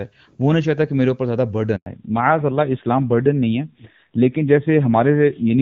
ہے وہ نہیں چاہتا کہ میرے اوپر زیادہ برڈن آئے معاذ اللہ اسلام برڈن نہیں ہے لیکن جیسے ہمارے یعنی